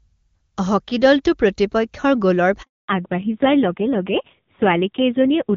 hockey দলটো প্ৰতিপক্ষৰ গ'লৰ আগবাঢ়ি যোৱাৰ লগে লগে ছোৱালীকেইজনীয়ে